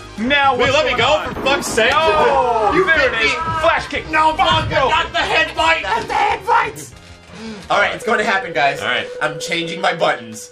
Now Wait, let me go, on? for fuck's sake. No! You there it is. Me. Flash kick. No, Bongo! Not the head bite! Not the head bite! All right, it's going to happen, guys. All right, I'm changing my buttons.